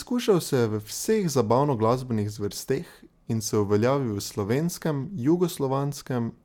Preizkušal se je v vseh zabavno glasbenih zvrsteh in se uveljavil v slovenskem, jugoslovanskem